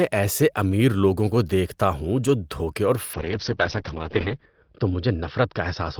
ایسے امیر لوگوں کو دیکھتا ہوں جو دھوکے اور فریب سے پیسہ کماتے ہیں تو مجھے نفرت کا احساس